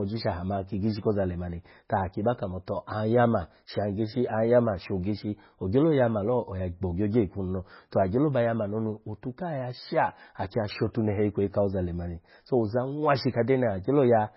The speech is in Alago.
shan gyishi koza lemani, aha kiba kamo to ahan yama shan gyishi, oyama shi gyishi ogyolo yama lo oya gbo ogyogye ifunu lo, to agyolo ba yamani oni otu ka yasha aki ya shotunehe ifu kawo za lemani. So oza nwashika de na agyolo ya